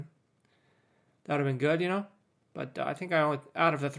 that would have been good, you know. But uh, I think I only out of the